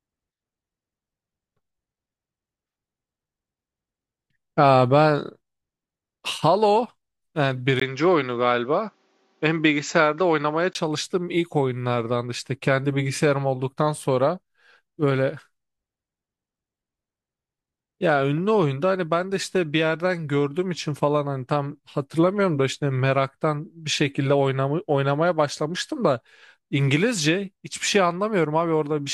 Ha, ben Halo yani birinci oyunu galiba. Benim bilgisayarda oynamaya çalıştığım ilk oyunlardan işte kendi bilgisayarım olduktan sonra böyle Ya ünlü oyunda hani ben de işte bir yerden gördüğüm için falan hani tam hatırlamıyorum da işte meraktan bir şekilde oynamı- oynamaya başlamıştım da İngilizce hiçbir şey anlamıyorum abi orada bir